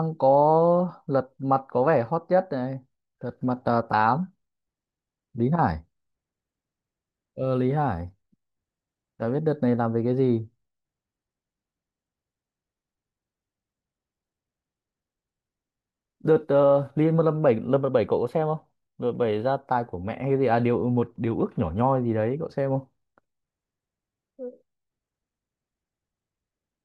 có Lật Mặt có vẻ hot nhất này. Lật Mặt uh, 8, Lý Hải. Ờ, Lý Hải. Đã biết đợt này làm về cái gì? Đợt uh, Liên Lâm bảy Lâm bảy cậu có xem không? Đợt bảy gia tài của mẹ hay gì? À, điều một điều ước nhỏ nhoi gì đấy, cậu xem không?